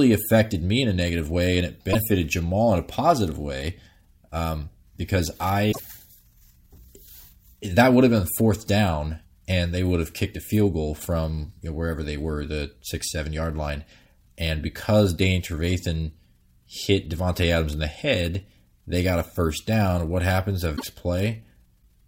affected me in a negative way, and it benefited Jamal in a positive way um, because I that would have been fourth down, and they would have kicked a field goal from you know, wherever they were, the six seven yard line, and because Dan Trevathan hit Davante Adams in the head. They got a first down. What happens the play?